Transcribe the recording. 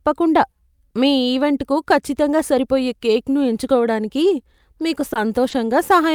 తప్పకుండా! మీ ఈవెంట్కు ఖచ్చితంగా సరిపోయే కేక్ను ఎంచుకోవడానికి మీకు సంతోషంగా సహాయం